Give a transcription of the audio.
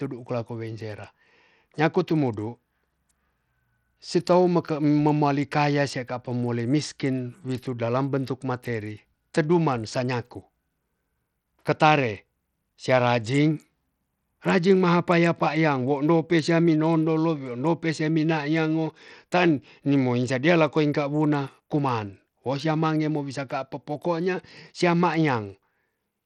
tudu kolako wen cera nyaku tumudu sitou meke memoali kaya siaka pe mole miskin witu dalam bentuk materi tedu man sa nyaku ketare sia rajing rajing ma hapa yapa yang wondo pe sia mi nondol lo wi ondo pe sia mi nayang o tan ni moin sadia lako ingka wuna kuman wo sia ma ngemo wisa kapep pokonya sia mayang